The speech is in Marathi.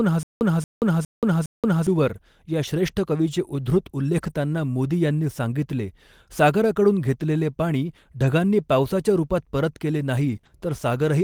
थिरुवल्लुवर या श्रेष्ठ कवीचे उद्धृत उल्लेखताना मोदी यांनी सांगितले सागराकडून घेतलेले पाणी ढगांनी पावसाच्या रुपात परत केले नाही तर सागरही